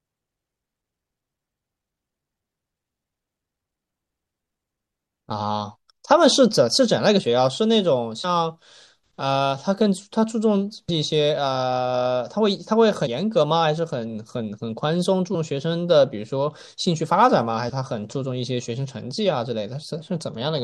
啊，他们是怎是怎样的一个学校？是那种像，呃，他更他注重，比是一些呃，他会他会很严格吗？还是很很很宽松，注重学生的，比如说兴趣发展吗？还他很注重一些学生成绩啊之类的？是是怎么样的一